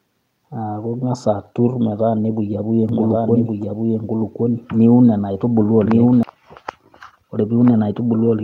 aaku ing'as atur metaa epuyapuy enkulukuoni, niun nena aitubulu o lkeek oree pee iun lelo